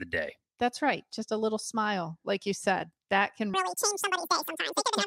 the day. That's right. Just a little smile, like you said, that can really change somebody's day sometimes. They could have been yeah. having